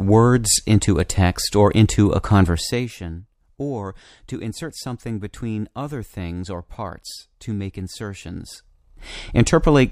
words into a text or into a conversation, or to insert something between other things or parts to make insertions. Interpolate